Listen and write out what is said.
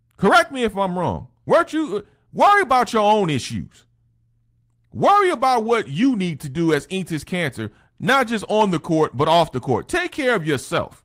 Correct me if I'm wrong. Weren't you? Uh, worry about your own issues. Worry about what you need to do as Enes Kanter, not just on the court, but off the court. Take care of yourself.